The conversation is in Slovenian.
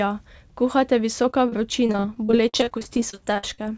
kuha te visoka vročina, boleče kosti so težke.